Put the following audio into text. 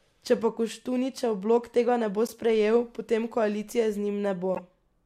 Če pa Koštuničev blok tega ne bo sprejel, potem koalicije z njim ne bo.